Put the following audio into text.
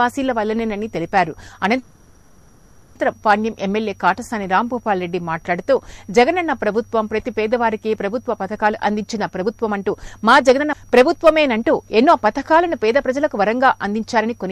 ఆదివాసీల వల్లనేనని తెలిపారు అనంతరం పాణ్యం ఎమ్మెల్యే కాటసాని రాంభూపాల్ రెడ్డి మాట్లాడుతూ జగనన్న ప్రభుత్వం ప్రతి పేదవారికి ప్రభుత్వ పథకాలు అందించిన ప్రభుత్వం అంటూ మా జగనన్న ప్రభుత్వమేనంటూ ఎన్నో పథకాలను పేద ప్రజలకు వరంగా అందించారని